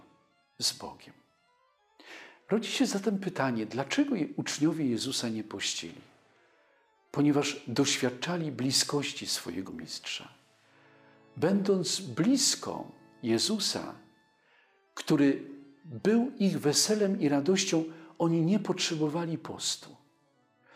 z Bogiem. Rodzi się zatem pytanie, dlaczego uczniowie Jezusa nie pościli? Ponieważ doświadczali bliskości swojego mistrza. Będąc blisko Jezusa, który był ich weselem i radością, oni nie potrzebowali postu.